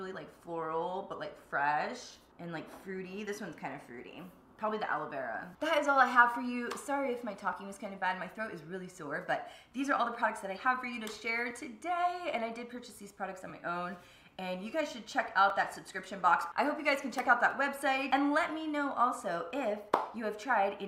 really like floral, but like fresh and like fruity. This one's kind of fruity. Probably the aloe vera. That is all I have for you. Sorry if my talking was kind of bad. My throat is really sore, but these are all the products that I have for you to share today. And I did purchase these products on my own and you guys should check out that subscription box. I hope you guys can check out that website and let me know also if you have tried